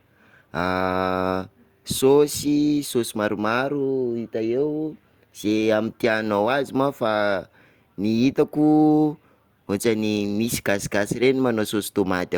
saosy, saosy maromaro hita eo izay amin'ny tiànao avy ma fa ny hitako misy gasigasy reny manao tomaty